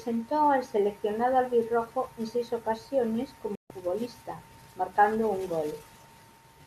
Representó al seleccionado "albirrojo" en seis ocasiones como futbolista, marcando un gol.